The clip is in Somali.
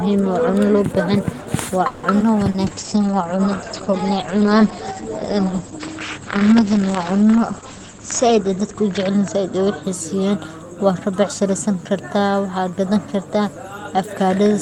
muhiim ah oo u baahan feejignaan iyo xulasho wanaagsan oo ah agabka aad isticmaaleyso, maxaa yeelay tayada iyo dhadhanka cuntada waxay si toos ah ugu xiran yihiin sida loo diyaariyo. Marka hore waa in la helaa hilib nadiif ah, khudaar